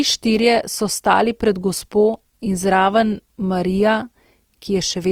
štirje so stali pred gospo in zraven Marija, ki je še